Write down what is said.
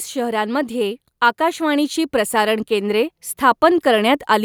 शहरांमध्ये आकाशवाणीची प्रसारण केंद्रे स्थापन करण्यात आली